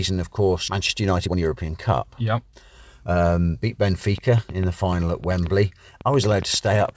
of course, Manchester United won the European Cup. Yep. Um, beat Benfica in the final at Wembley. I was allowed to stay up